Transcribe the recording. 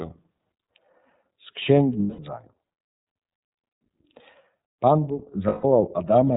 Z Księgi Rodzaju. Pan Bóg zawołał Adama